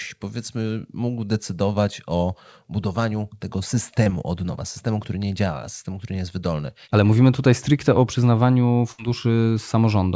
powiedzmy, mógł decydować o budowaniu tego systemu od nowa, systemu, który nie działa, systemu, który nie jest wydolny. Ale mówimy tutaj stricte o przyznawaniu funduszy samorządom.